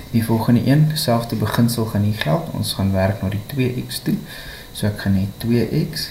die volgende een, selfde beginsel gaan nie geld, ons gaan werk na die 2x toe, so ek gaan net 2x,